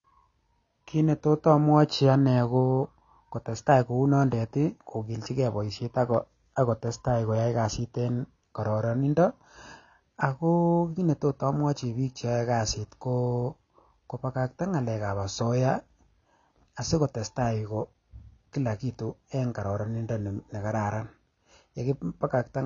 Kinetot amwachi kokilchike boisiet ako tesetai koyai kasit en kororonindo ako kinetot amwachi biik cheyoe kasiit ko kobakakta ng'alekab asoya asikotestai Kila kitu en kororonindo ne kararan, yekibakakta